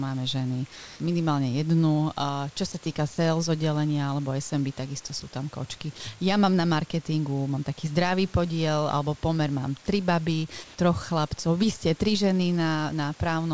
máme ženy. Minimálne jednu. Čo sa týka sales oddelenia alebo SMB, takisto sú tam kočky. Ja mám na marketingu, mám taký zdravý podiel alebo pomer, mám tri baby, troch chlapcov. Vy ste tri ženy na, na právnom,